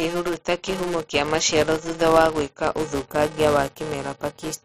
ciehuruta kĩhumo kia maciaro thutha wa gũika ũthũkangia wa kimera Pakistan.